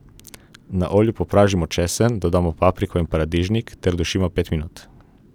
Na olju popražimo česen, dodamo papriko in paradižnik ter dušimo pet minut.